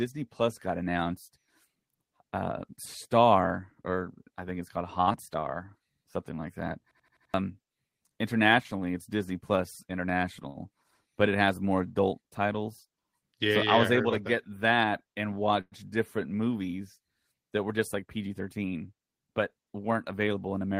Disney Plus got announced, uh, Star or I think it's called Hotstar, something like that. Um, internationally, it's Disney Plus International, but it has more adult titles. Yeah, so yeah, I was I able to that. get that and watch different movies that were just like PG 13, but weren't available in